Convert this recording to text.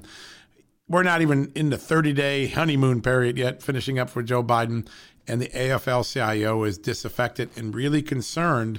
We're not even in the 30 day honeymoon period yet, finishing up for Joe Biden. And the AFL CIO is disaffected and really concerned